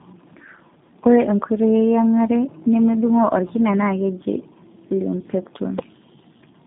Ore enkoitoi eyiangare nemedungoo olkina naa keji lumpectomy.